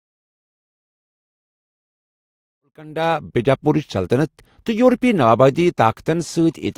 روٗد شیواجی مُغل سَلطنتس، سلطنت گولکنڈہ، بیجاپوٗرٕچ سلطنت تہٕ یورپی نَوآبادِیٲتی طاقتن سۭتۍ